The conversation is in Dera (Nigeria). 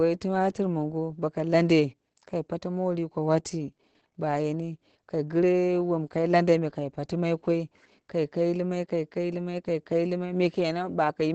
tumatir mongo bo ko kande ka pate motti ko wati bayeni kai gire wom kai landa kai patimai kai kai kalimai, kai kailimai, kai kailimai me kenan ba ka